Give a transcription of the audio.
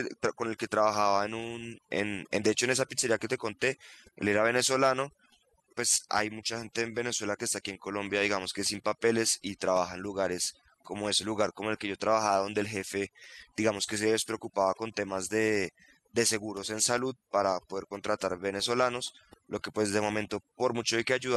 tra- con el que trabajaba en un, en, en- de hecho en esa pizzería que te conté, él era venezolano, pues hay mucha gente en Venezuela que está aquí en Colombia, digamos que sin papeles y trabaja en lugares como ese lugar como el que yo trabajaba, donde el jefe, digamos que se despreocupaba con temas de, de seguros en salud para poder contratar venezolanos, lo que pues de momento, por mucho de que ayudara